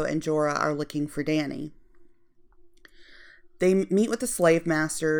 and Jorah are looking for Dany. They meet with the slave masters,